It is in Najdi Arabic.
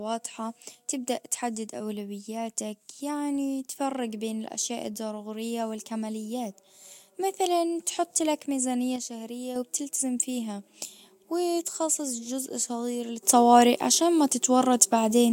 واضحة. تبدأ تحدد اولوياتك. يعني تفرج بين الاشياء الضرورية والكماليات مثلا تحط لك ميزانية شهرية وبتلتزم فيها وتخصص جزء صغير للطوارئ عشان ما تتورط بعدين